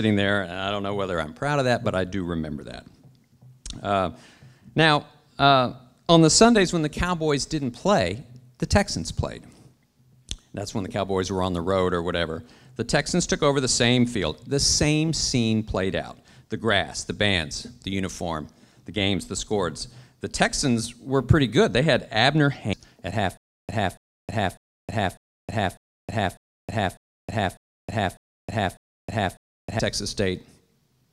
sitting there, and I don't know whether I'm proud of that, but I do remember that. Uh, now, uh, on the Sundays when the Cowboys didn't play, the Texans played. That's when the Cowboys were on the road or whatever. The Texans took over the same field. The same scene played out the grass, the bands, the uniform, the games, the scores. The Texans were pretty good. They had Abner Haynes at halfback, Texas State.